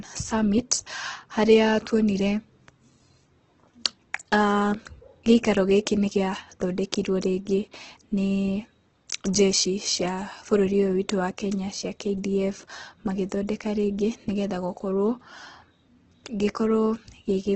Summit harĩa tuonire gĩikaro gĩkĩ nĩ gĩathondekirwo rĩngĩ nĩ njeci cia bũrũri ũyũ witũ wa Kenya cia KDF, magĩthondeka rĩngĩ nĩgetha gĩkorwo gĩ